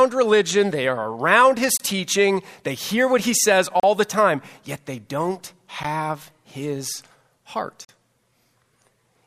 religion, they are around his teaching, they hear what he says all the time, yet they don't have his heart.